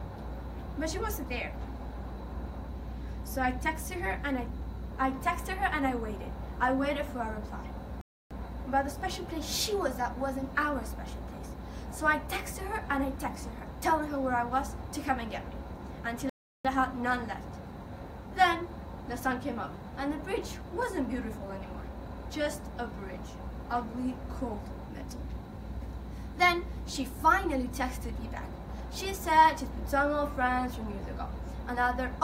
but she wasn't there. So I texted her and I, I texted her and I waited. I waited for a reply. But the special place she was at wasn't our special place. So I texted her and I texted her, telling her where I was to come and get me, until I had none left. Then the sun came up and the bridge wasn't beautiful anymore, just a bridge, ugly, cold metal. Then she finally texted me back she said she's with some old friends from years ago, and that they're